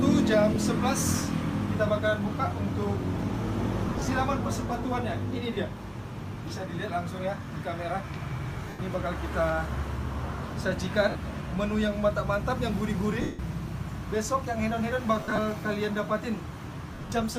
jam 11 kita bakal buka untuk siraman persepatuannya. Ini dia. Bisa dilihat langsung ya di kamera. Ini bakal kita sajikan menu yang mantap-mantap, yang gurih-gurih. Besok yang hedon-hedon bakal kalian dapatin jam